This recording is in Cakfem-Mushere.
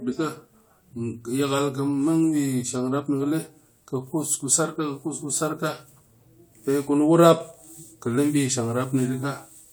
yakal ki mang bi shang rap ni ɗi ka kuus ku sar ka pe kuni ku rap kɨ le bi shang rap ni di ka,